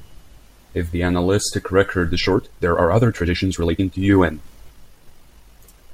If the annalistic record is short, there are other traditions relating to Uuenn.